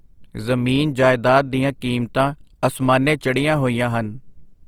ਜ਼ਮੀਨ, ਜਾਇਦਾਦ ਦੀਆਂ ਕੀਮਤਾਂ ਅਸਮਾਨੇ ਚੜ੍ਹੀਆਂ ਹੋਈਆਂ ਹਨ.